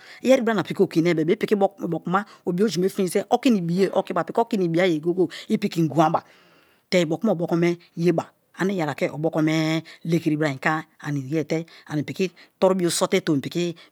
Iyeri brana piki okeni-be be i piki ibiokuma ojume finjite o̱ki̱na-ibiye okiba piki okina ibiya ye goye-goye i piki ke ingumaba te ibiokuma o̱ko̱kome yeba ane yeri ake obokome lekiribra i ke aniyete ani piki torubiõ so̱te tõmi piki